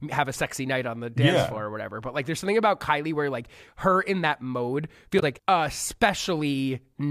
have a sexy night on the dance yeah. floor or whatever. But like there's something about Kylie where like her in that mode like especially